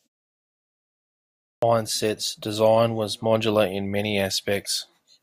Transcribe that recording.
Mindset's design was modular in many aspects.